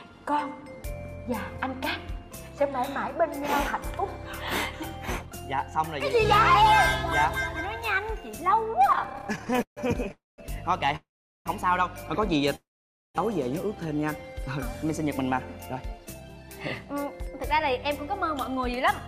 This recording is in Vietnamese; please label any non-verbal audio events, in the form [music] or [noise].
con và anh cát sẽ mãi mãi bên nhau hạnh phúc dạ xong rồi cái gì vậy dạ nói nhanh chị lâu quá [laughs] thôi kệ không sao đâu mà có gì tối về nhớ ước thêm nha ừ, mình sinh nhật mình mà rồi ừ, thực ra là em cũng có mơ mọi người gì lắm